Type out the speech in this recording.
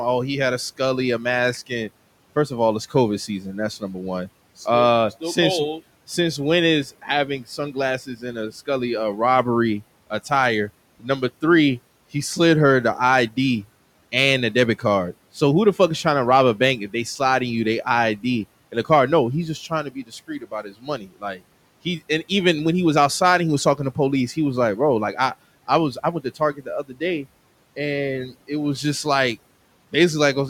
about, oh, he had a scully, a mask, and first of all, it's COVID season. That's number one. Still, uh, still since cold. since when is having sunglasses and a scully a robbery attire? Number three, he slid her the ID and a debit card. So who the fuck is trying to rob a bank if they sliding you their ID and the card? No, he's just trying to be discreet about his money. Like he and even when he was outside and he was talking to police, he was like, "Bro, like I I was I went to Target the other day, and it was just like basically like it was